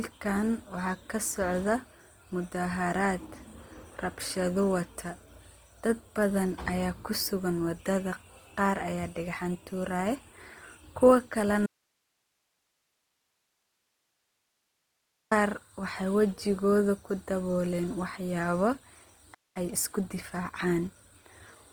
Halkan waxa kasocdah mudaharat, rabshado wata dad bathan Aya kusugan wadatha, Qaar Aya dexan turaya kuwalina Qaar waxa wajoktha kudawolan waxayaba ay isku difacan